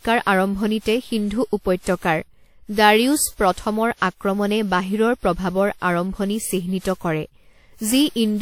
আৰম্ভণিতে সিন্ধু উপত্যকাৰ দাৰিউছ প্ৰথমৰ আক্ৰমণে বাহিৰৰ প্ৰভাৱৰ আৰম্ভণি চিহ্নিত কৰে যি ইণ্ডো